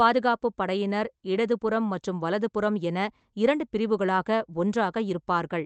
பாதுகாப்புப் படையினர், இடதுபுறம் மற்றும் வலதுபுறம் என இரண்டு பிரிவுகளாக ஒன்றாக இருப்பார்கள்.